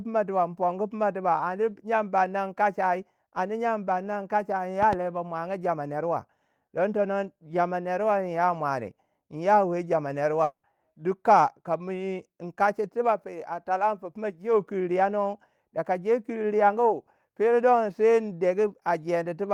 pima tuba. in pongu pima tuba ani nyngu ba nai inkachai. ani yyangu ba ninga in kacha. in ya lei ba muanga jama nerwa. don tono jama nerwa inya mwani inya we jama nurwa. Duka kami in kachi tuba fi a twalange fi fina jegu kiri riyangu dega je kiri riyangu pero don sai don sai in degu a jedi